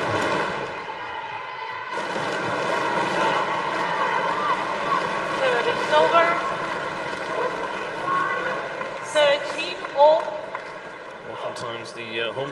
Service over. the uh, home